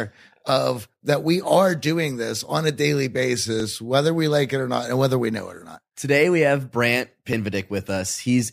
of that we are doing this on a daily basis, whether we like it or not, and whether we know it or not. Today we have Brant Pinvidic with us. He's